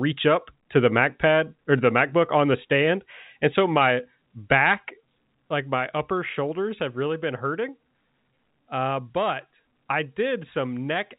reach up to the MacPad or the MacBook on the stand. And so my back, like my upper shoulders have really been hurting. Uh, but I did some neck